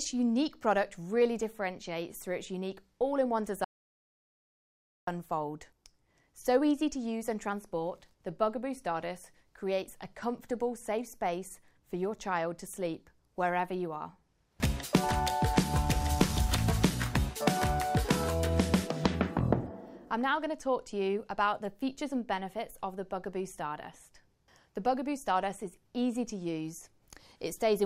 This unique product really differentiates through its unique all-in-one design unfold. So easy to use and transport, the Bugaboo Stardust creates a comfortable, safe space for your child to sleep wherever you are. I'm now going to talk to you about the features and benefits of the Bugaboo Stardust. The Bugaboo Stardust is easy to use. It stays